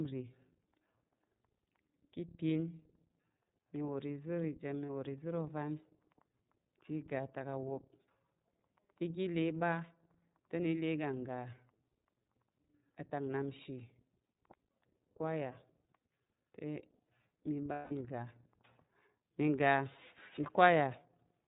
nri ka̱ pyen mi wor izər i jim mi wor izər ovan te iga ta ka wop iga le i ɓa te mi le i ga ga atak nnap nshi ichoir mi ɓa mi ga mi ga choir